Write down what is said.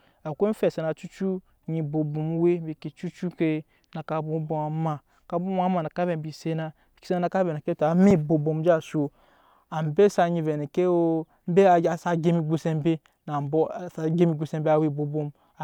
akwa omfɛt sa na cucu onyi ebon obon o we embi ke cucu se kabom-obomɔ amaa, ka bom obomɔ ma na ka vɛ embi se na, sai na vɛ endeke to amɛk ebom-obomɔ enje sho ambe sa nyi vɛ endeke na woo, embi waa agyɛp sa gema agema egbose embe